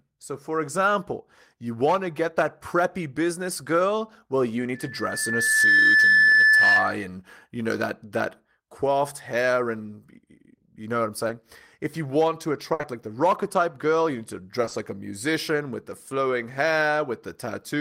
So, for example, you want to get that preppy business girl? Well, you need to dress in a suit and a tie and, you know, that, that coiffed hair and, you know what I'm saying? If you want to attract like the rocker type girl, you need to dress like a musician with the flowing hair, with the tattoos,